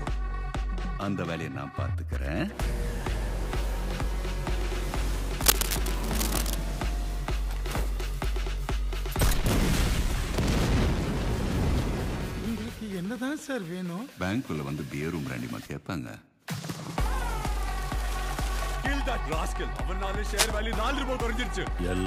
அந்த வேலையை நான் பார்த்துக்கிறேன்